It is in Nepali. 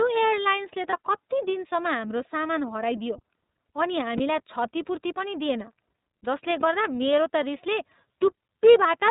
एयरलाइन्सले त कति दिनसम्म हाम्रो सामान हराइदियो अनि हामीलाई क्षतिपूर्ति पनि दिएन जसले गर्दा मेरो त रिसले टुप्पीबाट